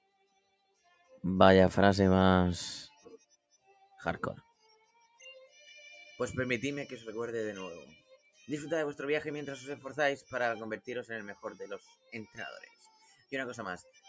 Vaya frase más... hardcore. Pues permitidme que os recuerde de nuevo. Disfrutad de vuestro viaje mientras os esforzáis para convertiros en el mejor de los entrenadores. Y una cosa más,